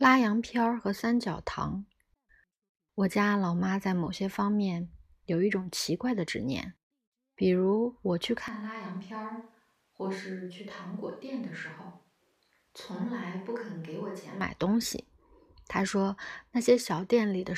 拉洋片儿和三角糖，我家老妈在某些方面有一种奇怪的执念，比如我去看拉洋片儿，或是去糖果店的时候，从来不肯给我钱买东西。她说那些小店里的